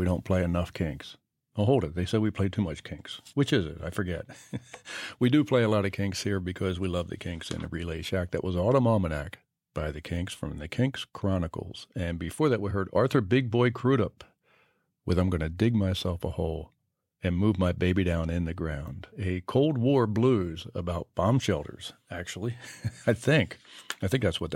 don't play enough kinks. Oh, hold it. They say we play too much kinks. Which is it? I forget. we do play a lot of kinks here because we love the kinks in the Relay Shack. That was Autumn Almanac by the Kinks from the Kinks Chronicles. And before that, we heard Arthur Big Boy Crudup with I'm Going to Dig Myself a Hole and Move My Baby Down in the Ground. A Cold War blues about bomb shelters, actually. I think. I think that's what